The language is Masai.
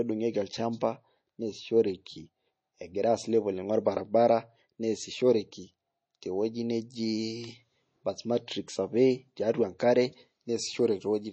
edungieki olchampa, neesishore egirae aas levelling olbaribara, neesishoreki tewueji neji birth matrix survey neesishoreki too wuejitin